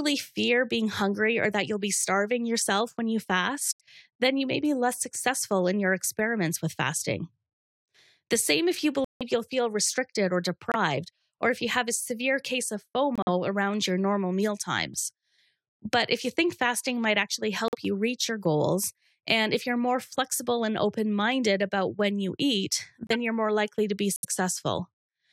fear being hungry or that you'll be starving yourself when you fast, then you may be less successful in your experiments with fasting. The same if you believe you'll feel restricted or deprived, or if you have a severe case of FOMO around your normal meal times. But if you think fasting might actually help you reach your goals, and if you're more flexible and open minded about when you eat, then you're more likely to be successful.